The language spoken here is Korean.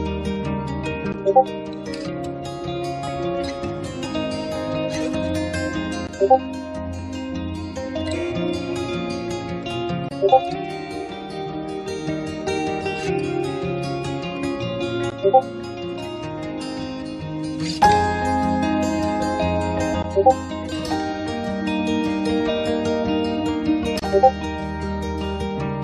고고 음. 고고